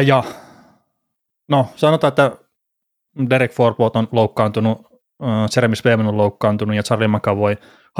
ja. No, sanotaan, että Derek Forbot on loukkaantunut, äh, Seremis Sveeman on loukkaantunut ja Charlie McAvoy